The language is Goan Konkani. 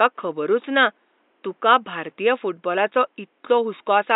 खबरूच ना, तुकां भारतीय फुटबॉलाचो इतलो हुस्को आसा